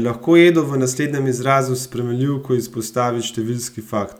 lahko Edo v naslednjem izrazu s spremenljivko izpostavi številski faktor?